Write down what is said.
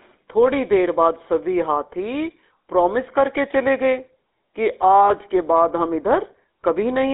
थोड़ी देर बाद सभी हाथी प्रॉमिस करके चले गए कि आज के बाद हम इधर कभी नहीं